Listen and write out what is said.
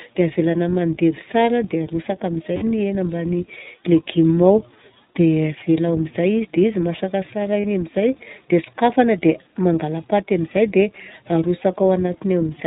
Dia avelanao mandevy tsara dia arotsaka amizay ny hena mbany legioma ao dia avela ao amizay izy. Dia izy masaka tsara igny amizay dia sokafana dia mangala paty amizay dia arotsaka ao anatiny ao amizay.